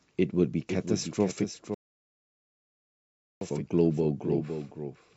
it would be catastrophic for global growth